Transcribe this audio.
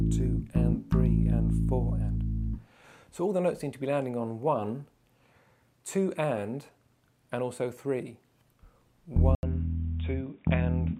2 and 3 and 4 and. So all the notes seem to be landing on 1, 2 and, and also 3. 1, 2 and